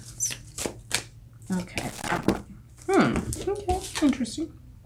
happens. Okay, that one. Hmm. Okay, interesting.